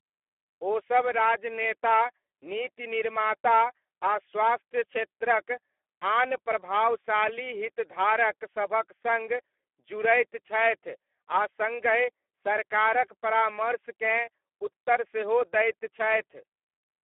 ओसब राजनेता, नीति निर्माता आ स्वास्थ्य क्षेत्रक आन प्रभावशाली हितधारक सभक सङ्ग जुड़ैत छथि आ सङ्गहि सरकारक परामर्शकेँ उत्तर सेहो दैत छथि।